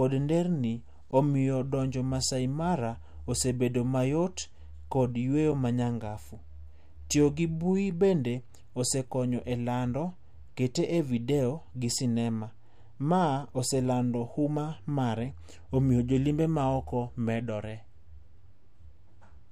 kod nderni omiyo donjo Maasai Mara osebedo mayot kod yweyo manyangafu .Tiyo gi bui bende osekonyo e lando kete e video[ccs] gi sinema, mae osemedo huma mare omiyo jolimbe maoko medore